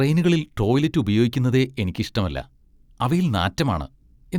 ട്രെയിനുകളിൽ ടോയ്ലറ്റ് ഉപയോഗിക്കുന്നതേ എനിക്ക് ഇഷ്ടമല്ല , "അവയിൽ നാറ്റമാണ്"